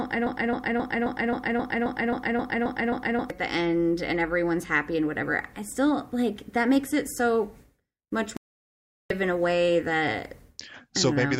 at the end and everyone's happy and whatever, I still like that makes it so much in a way that. I so maybe know.